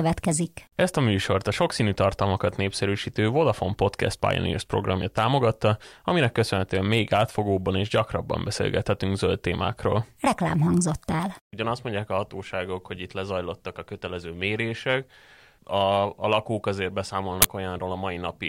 következik. Ezt a műsort a sokszínű tartalmakat népszerűsítő Vodafone Podcast Pioneers programja támogatta, aminek köszönhetően még átfogóbban és gyakrabban beszélgethetünk zöld témákról. Reklám hangzott el. Ugyanazt mondják a hatóságok, hogy itt lezajlottak a kötelező mérések, a, a lakók azért beszámolnak olyanról a mai napig,